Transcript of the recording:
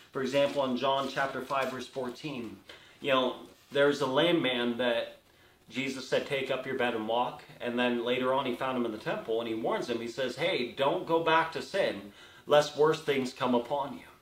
For example, in John chapter 5, verse 14, you know, there's a lame man that Jesus said, take up your bed and walk. And then later on, he found him in the temple and he warns him. He says, hey, don't go back to sin, lest worse things come upon you.